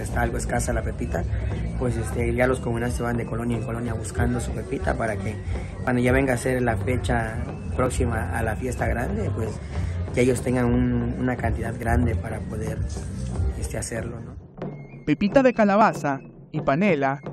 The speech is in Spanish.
está algo escasa la pepita, pues este, ya los comunas se van de colonia en colonia buscando su pepita para que cuando ya venga a ser la fecha próxima a la fiesta grande, pues que ellos tengan una cantidad grande para poder este, hacerlo, ¿no? Pepita de calabaza y panela